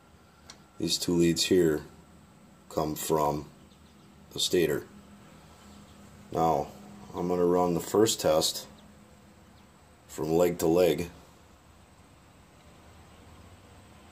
these two leads here come from the stator now I'm going to run the first test from leg to leg.